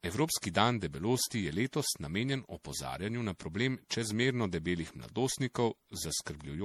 Evropski dan debelosti je letos namenjen opozarjanju na problem čezmerno debelih mladostnikov, zaskrbljujoče